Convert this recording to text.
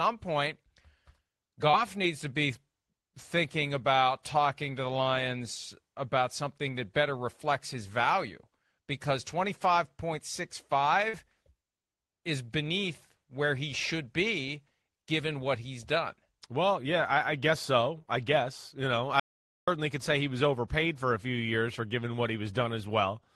point, Goff needs to be thinking about talking to the Lions about something that better reflects his value because 25.65 is beneath where he should be given what he's done. Well, yeah, I, I, guess so. I guess you know, I, certainly could say he was overpaid for a few years for given what he was done as well.